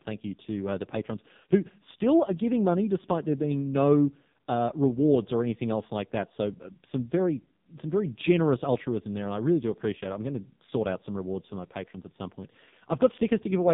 thank you to uh, the patrons who still are giving money despite there being no uh, rewards or anything else like that. So uh, some very some very generous altruism there, and I really do appreciate it. I'm going to sort out some rewards for my patrons at some point. I've got stickers to give away